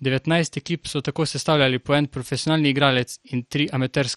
Devetnajst ekip so tako sestavljali po en profesionalni igralec in tri amaterske